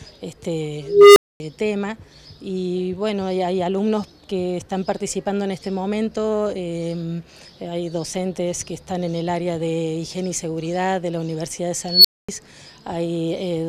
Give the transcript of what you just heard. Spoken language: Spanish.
este, este tema. Y bueno, hay alumnos que están participando en este momento. Eh, hay docentes que están en el área de higiene y seguridad de la Universidad de San Luis, hay eh,